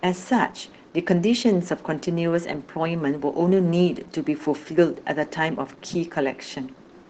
as such the conditions of continuous employment will only need to be fulfilled at the time of key collection